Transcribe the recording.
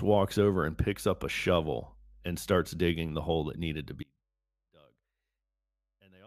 walks over and picks up a shovel and starts digging the hole that needed to be